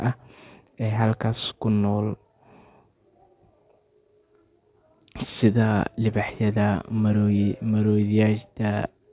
ah ee halkas kunol sidhaa libahyadha madhoriga